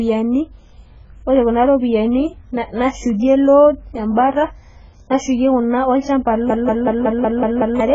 iropiyiani ore kuna ropiyiani nashukie loan ebata, nashukie kuna olchamba oontare